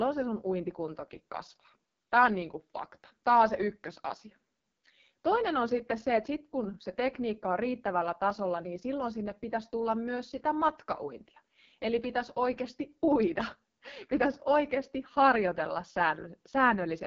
se sun uintikuntokin kasvaa. Tämä on niinku fakta. Tämä on se ykkösasia. Toinen on sitten se, että sit kun se tekniikka on riittävällä tasolla, niin silloin sinne pitäisi tulla myös sitä matkauintia. Eli pitäisi oikeasti uida. Pitäisi oikeasti harjoitella säännöllisesti,